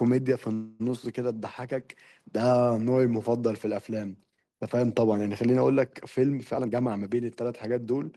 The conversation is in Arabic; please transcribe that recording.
كوميديا في النص كده تضحكك ده نوعي المفضل في الأفلام أنت فاهم طبعا يعني خليني أقول لك فيلم فعلا جمع ما بين الثلاث حاجات دول